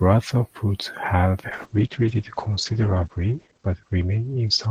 brotherhoods have retreated considerably, but remain in some